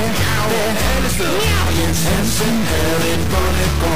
miau der, alle steder. Miau. Jens Hansen havde en bondegård